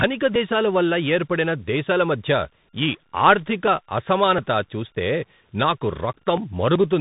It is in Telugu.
ధనిక దేశాల వల్ల ఏర్పడిన దేశాల మధ్య ఈ ఆర్థిక అసమానత చూస్తే నాకు రక్తం మరుగుతుంది.